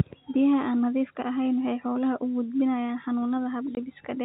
Biyaha aan nadiifka ahayn waxa ay xoolaha u gudbiyaan xanuunada hab-dhiska